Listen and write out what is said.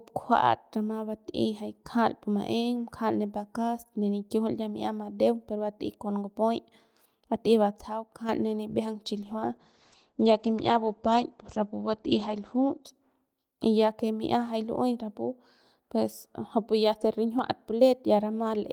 kjuat rama bat'ey jay kjal pu ma'eng kjal ne pakas ne nikiujul ya mi'ia madeung pe bat'ey kon ngupuy bat'ey batsajau kjal ne nibiajang ne nibiajang cjiljiua ya que mi'ia bupaiñ pus rapu bat'ey jay luljuts y ya que mi'ia jay lu'uey rapu kujupu ya se rinjiuat pu let ya rama